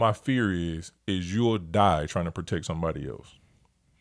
my fear is is you'll die trying to protect somebody else.